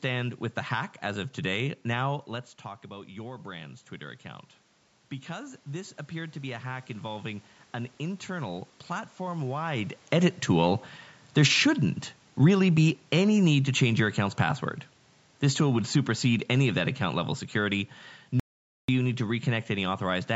stand with the hack as of today. Now let's talk about your brand's Twitter account. Because this appeared to be a hack involving an internal platform wide edit tool, there shouldn't really be any need to change your account's password. This tool would supersede any of that account level security, you need to reconnect any authorized